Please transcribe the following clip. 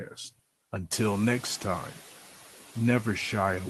Until next time, never shy